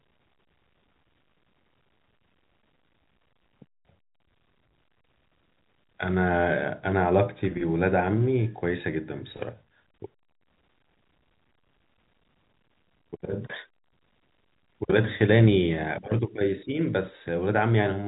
أنا أنا علاقتي بولاد عمي كويسة جدا بصراحة ولاد ولاد خلاني برضه كويسين بس ولاد عمي يعني هما